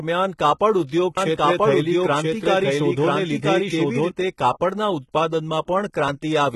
દરમ્યાન કાપડઉધોગ ક્ષેત્રે થયેલી ક્રાંતિકારી શોધોને લીધે કેવી રીતે કાપડના ઉત્પાદનમાં પણ ક્રાંતિ